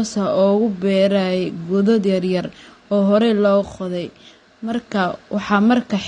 tos ah oguberay godood yaryar, oo xorey logodey, marka waxa marka